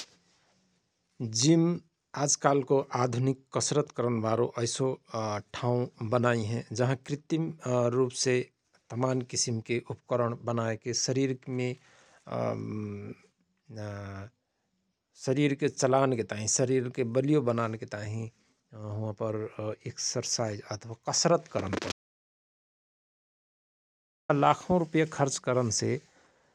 जिम आजकालको आधुनिक कसरत करनबारो ऐसो ठाउँ बनाई हयँ जहाँ कृत्रिम रुपसे तमान किसिमके उपकरण बनाएके शरीरमे शरीरके चलानके ताहिँ शरीर बलियो बनानके ताहिँ तओ हुंवा हुआं पर इक्सरसाईज अथवा कसरत करन पणत लाखौ रुपैया खर्च करनसे